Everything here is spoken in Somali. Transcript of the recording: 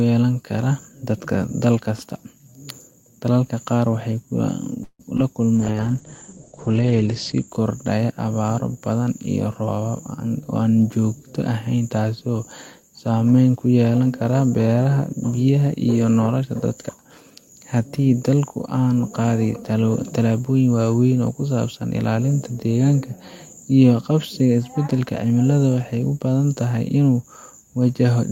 yeelan kara dadka dalka kasta. Dalalka qaar waxay la kulmayaan kuleyl sii kordhaya, abaaro badan, iyo roob aan joogto ahayn, kuwaas oo saameyn ku yeelan kara beeraha, biyaha, iyo nolosha dadka. Haddii dalka uusan qaadin tallaabooyin waaweyn oo ku saabsan ilaalinta deegaanka iyo la tacaalida isbeddelka cimilada, waxay u badan tahay inuu wajahayo